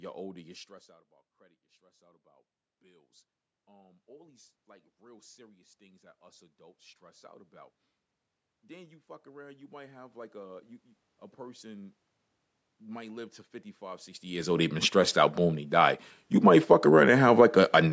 you're older you're stressed out about credit you're stressed out about bills um, all these like real serious things that us adults stress out about. Then you fuck around, you might have like a you, you a person might live to 55, 60 years old, they've been stressed out, boom, they die. You might fuck around and have like a, a